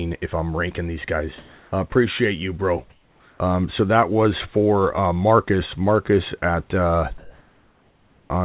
if I'm ranking these guys. Uh, appreciate you, bro. Um, so that was for uh, Marcus. Marcus at uh, on